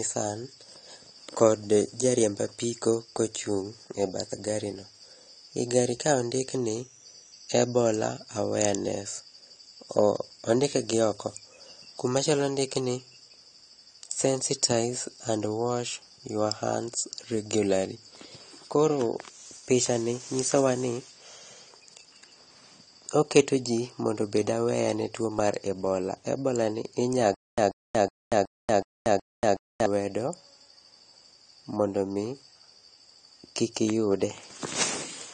Nissan, kod jariemb apiko kochung' ebacth gari no. I gari ka ondik ni Ebola awareness, ondike gioko. Kumachielo ondik ni sensitize and wash your hands regularly. Koro picha ni nyisowa ni oketoji mondo obed aware ne tuo mar Ebola. Ebolani inyageng' lwedo mondomi kikiyude.